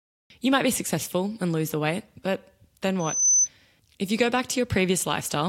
You might be successful and lose the weight, but then what? If you go back to your previous lifestyle,